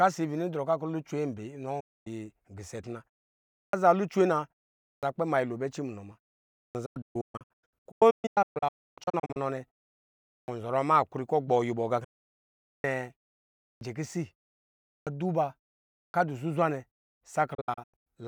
ɔkasi bini drɔ kɔ lucwe ka nɔ gɔyi pisɛ tuna aza lucwe na kpɛ ma nyelo bɛ cɛ munɔ muna wɔnza dro ma komi nza agbla nwa kɔ ɔncɔ nɔ munɔ nɛ ɔnzɔrɔ ma hakuri kɔ ɔgbɔ wuyɔ ga nɛ lajɛ kisi duba kɔ adu zuzwa nɛ sakɔ